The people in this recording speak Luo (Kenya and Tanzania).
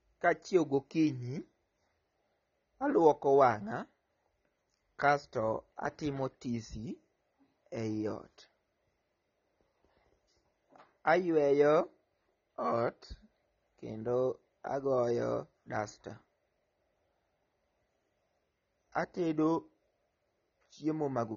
Kachiewo gokinyi aluoko wang'a kasto atimo tisi ei ot .Ayueyo ot kendo agoyo dasta atedo chiemo ma